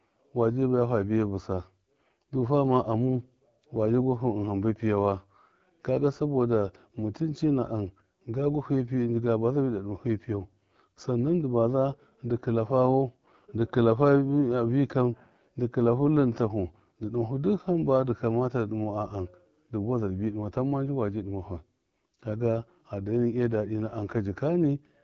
wasi bayafa bɨ bahusa ndu fama ama waji kwanu hamba fiyawa kaga sabɔda mutuncina am ga gwafe fiyai gabaza dadimahu hamba fiyau sinnan ndi vaza ndi khɨla ga wan di khɨlafa ⱱii, v-ⱱikon ndi khṫlaha tlin tahu duk hamba ndi kamɔtɔu a am divkwa dibi demau tumma ji waji damafa kaga a dare ina dadina am jikani